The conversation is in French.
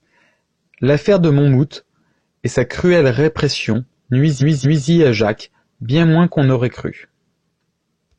L'affaire de Monmouth et sa cruelle répression nuisit à Jacques bien moins qu'on n'aurait cru.